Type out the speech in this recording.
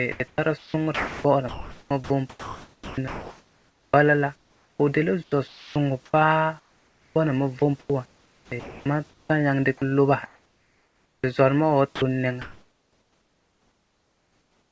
di tara suŋerɛ bɔ'ɔra mam, mam vom puan zina wa, bala la fu de la zɔ-suŋɔ paa bɔna mam vom puan ti mam kan nyaŋɛ dikɛ lobe basɛ. Tu zɔduma wa wan tole nɛŋa.